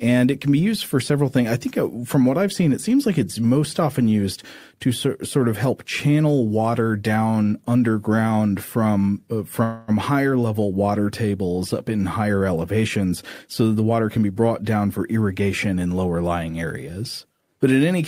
And it can be used for several things. I think it, uh, from what I've seen, it seems like it's most often used to so, sort of help channel water down underground from uh, from higher level water tables up in higher elevations, so that the water can be brought down for irrigation in lower lying areas. But in any